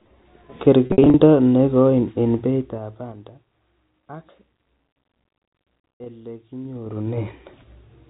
Kergeindo nengoi en beitab banda ak elekinyorunen.